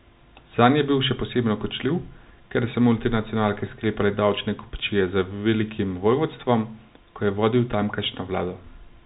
Zanj je bil še posebno kočljiv, ker so multinacionalke sklepale davčne kupčije z velikim vojvodstvom, ko je vodil tamkajšnjo vlado.